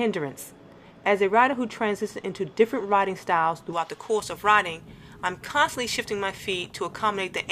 hindrance. As a rider who transitions into different riding styles throughout the course of riding, I'm constantly shifting my feet to accommodate the